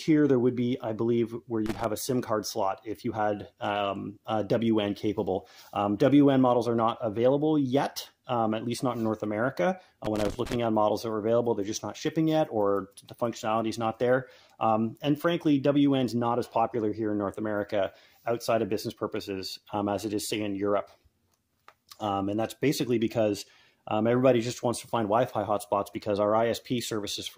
here, there would be, I believe, where you'd have a SIM card slot if you had um, WWAN capable. Um, WWAN models are not available yet, um, at least not in North America. Uh, when I was looking at models that were available, they're just not shipping yet or the functionality is not there. Um, and frankly, is not as popular here in North America outside of business purposes um, as it is, say, in Europe. Um, and that's basically because um, everybody just wants to find Wi-Fi hotspots because our ISP services